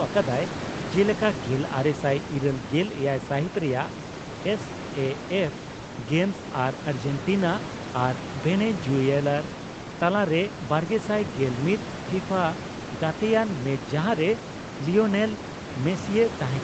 ᱟᱠᱟᱫᱟᱭ ᱡᱮᱞᱮᱠᱟ ᱜᱮᱞ ᱟᱨᱮᱥᱟᱭ ᱤᱨᱟᱹᱞ ᱜᱮᱞ ᱮᱭᱟᱭ ᱥᱟᱹᱦᱤᱛ ᱨᱮᱭᱟᱜ ᱮᱥ ᱮ ᱮᱯᱷ ᱜᱮᱢᱥ ᱟᱨ ᱟᱨᱡᱮᱱᱴᱤᱱᱟ ᱟᱨ ᱵᱷᱮᱱᱮᱡᱩᱭᱮᱞᱟᱨ ᱛᱟᱞᱟᱨᱮ ᱵᱟᱨᱜᱮᱥᱟᱭ ᱜᱮᱞ ᱢᱤᱛ ᱯᱷᱤᱯᱷᱟ ᱜᱟᱛᱮᱭᱟᱱ ᱢᱮᱪ ᱡᱟᱦᱟᱸᱨᱮ ᱞᱤᱭᱳᱱᱮᱞ ᱢᱮᱥᱤᱭ ᱛᱟᱦᱮᱸ